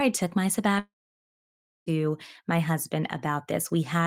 I took my sabbatical, to my husband about this. We had